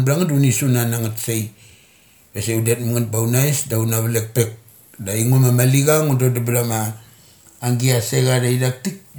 btha ngeth da uni sunana ngeth sai. Vasi un det ma ngeth baun nais daun navlek pek. Da aingo ma mali changu da dum bthama agia secha thai thaktik.